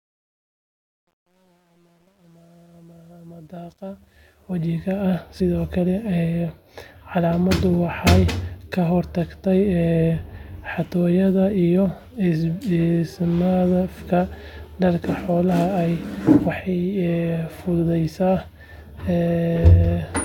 geeyo suuqyada ama daaqa wadajirka ah sidoo kale calaamaddu waxay ka hortagtaa xatooyada iyo is-maandhaafka dadka xoolaha leh waxay fududaysaa